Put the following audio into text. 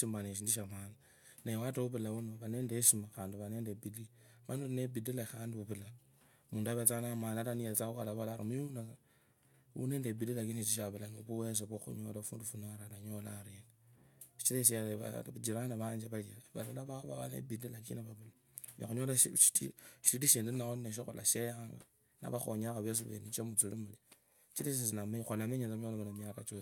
ne shindu sha maana, ata novula vane eshima vane bidi ata nuvuka mantu ulenza niakhuvu rera ari wune ebidi lakini ovuwezo vwo khunyola nivyo vya avula ari alanyula ariena sichira esie chirani vanje valia valola vao vane bidi laki vuwezo vavula navakhonyokho vusi venushe mutsuri mulia sikhulamenya tsa mushivala shino miaka chosii